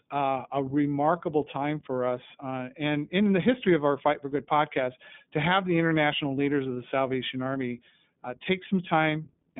uh, a remarkable time for us, uh, and in the history of our Fight for Good podcast, to have the international leaders of the Salvation Army uh, take some time